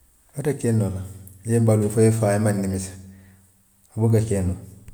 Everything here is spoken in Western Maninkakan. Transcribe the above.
Wo te kee noo la i ye i faa i maŋ nimisa, wo buka kee noo